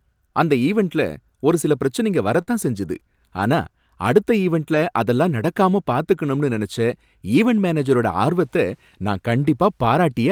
அந்த ஈவண்ட்ல ஒரு சில பிரச்சனைங்க வரத் தான் செஞ்சது, ஆனா அடுத்த ஈவண்ட்ல அதல்லாம் நடக்காம பார்த்துக்கணும்னு நினைச்ச ஈவண்ட் மேனேஜரோட ஆர்வத்த நான் கண்டிப்பா பாராட்டியே